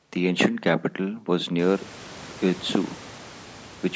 The ancient capital was near Ōtsu, which